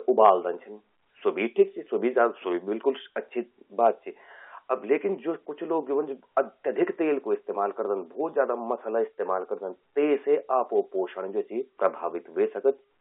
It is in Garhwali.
उबालदन छिन स्वो भी ठिक चि, स्वो जा, स्वो भी अच्छी बात चि। अब, लेकिन जो कुछ लोग जो ह्वंदन जो अत्यधिक तेल कू इस्तेमाल करदन, भौत ज्यादा मसला इस्तेमाल करदन। तेसे आपो पोषण ज्वो चि प्रभावित ह्वे सकद,